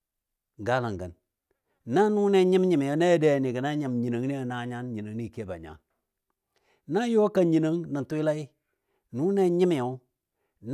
Galan gən na nʊni a nyim nyimi na ya dou ja ni gəni a nyim nyinɔng ni na nyan, nyinɔng ni kebɔ a nya. Na yɔ kan nyinɔng nən twɨlai, nʊni a nyimiyo